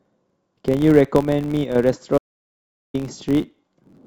can you recommend me a restaurant Ling Street